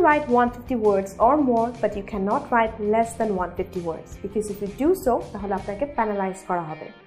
write 150 words or more, but you cannot write less than 150 words because if you do so, তাহলে আপনাকে penalize করা হবে।